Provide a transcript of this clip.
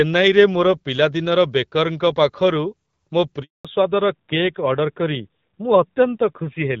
ଚେନ୍ନାଇରେ ମୋର ପିଲାଦିନର ବେକର୍‌ଙ୍କ ପାଖରୁ ମୋ ପ୍ରିୟ ସ୍ଵାଦର କେକ୍ ଅର୍ଡର କରି ମୁଁ ଅତ୍ୟନ୍ତ ଖୁସି